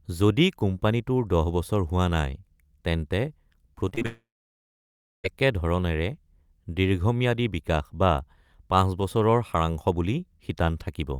যদি কোম্পানীটোৰ দহ বছৰ হোৱা নাই, তেন্তে একেধৰণৰে "দীৰ্ঘম্যাদী বিকাশ" বা "পাঁচ বছৰৰ সাৰাংশ" বুলি শিতান থাকিব।